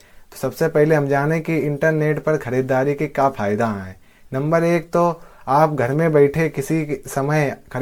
तो सबसे पहले हम जान लेते हैं। कि इंटरनेट पर खरीदारी के क्या फायदे हैं। नंबर एक तो आप घर में बैठकर किसी भी समय